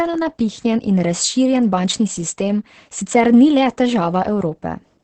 napihnjen in razširjen bančni sistem sicer ni le težava Evrope.